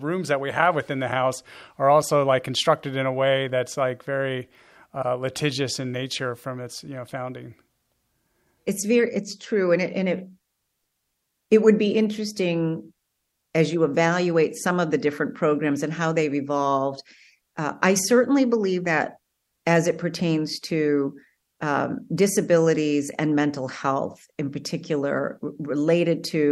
rooms that we have within the house are also like constructed in a way that's like very uh, litigious in nature from its you know founding it's very it's true and it and it it would be interesting as you evaluate some of the different programs and how they've evolved. Uh, I certainly believe that as it pertains to um, disabilities and mental health in particular r- related to